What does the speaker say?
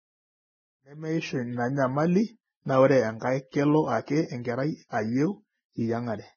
Ore kuna reteni nemeishu inanyamali naa ore engae kelo ake engerai ayieu eyieng'are.